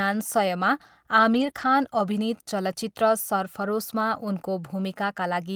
उनान्सयमा आमिर खान अभिनीत चलचित्र सरफरोसमा उनको भूमिकाका लागि